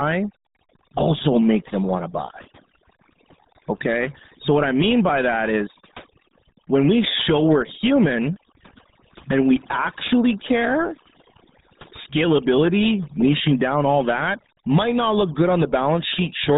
cry also make them want to buy. Okay. So, what I mean by that is when we show we're human and we actually care, scalability, niching down all that might not look good on the balance sheet short